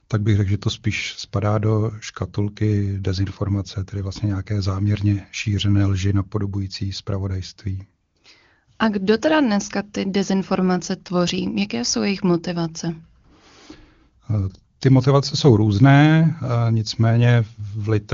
tak bych řekl, že to spíš spadá do škatulky dezinformace, tedy vlastně nějaké záměrně šířené lži napodobující zpravodajství. A kdo teda dneska ty dezinformace tvoří? Jaké jsou jejich motivace? E, ty motivace jsou různé, e, nicméně v